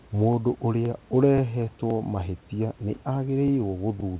Mũndũ ũrĩa ũreehetwo mahĩtia nĩ agĩrĩirũo